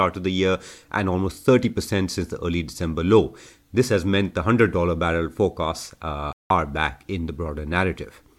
start of the year and almost 30% since the early December low. This has meant the $100 barrel forecasts uh, are back in the broader narrative.